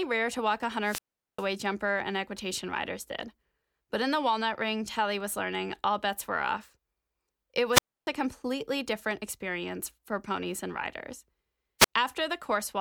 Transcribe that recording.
rare to walk a hunter way jumper and equitation riders did. But in the walnut ring, Tally was learning all bets were off. It a completely different experience for ponies and riders. After the course